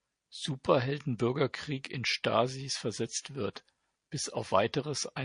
Superhelden-Bürgerkrieg in Stasis versetzt wird, bis auf weiteres ein